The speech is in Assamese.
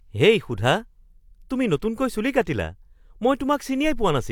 হেই সুধা, তুমি নতুনকৈ চুলি কাটিলা! মই তোমাক চিনিয়েই পোৱা